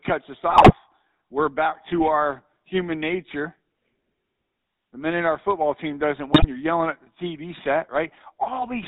cuts us off we're back to our human nature. The minute our football team doesn't win, you're yelling at the TV set, right? All these